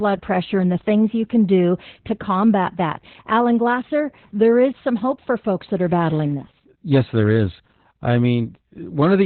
blood pressure, and the things you can do to combat that. Alan Glasser, there is some hope for folks that are battling this. Yes, there is. I mean, one of the